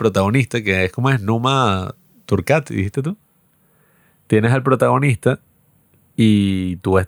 protagonista, que es como es Numa Turcat, dijiste tú. Tienes al protagonista y tú